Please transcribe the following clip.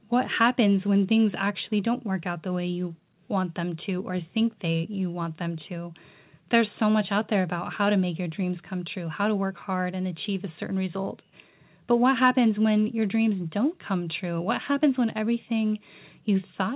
what happens when things actually don't work out the way you want them to or think they you want them to. There's so much out there about how to make your dreams come true, how to work hard and achieve a certain result. But what happens when your dreams don't come true? What happens when everything you thought